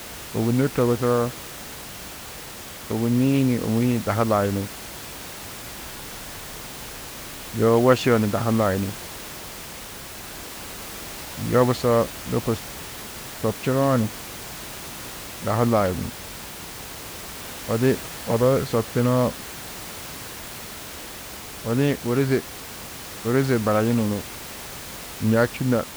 Ôgunno togusoo, ôgunni-ĩ ni ômuri-ĩ dahu layini, yo wošio ni dahu layini, yobusoo, lôko sobčunoo ni dahu layini, odi-ĩ, odo sobčunoo odi-ĩ ôroze, ôroze barayunu ni ña čû na